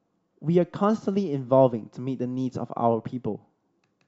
we are constantly evolving to meet the needs of our people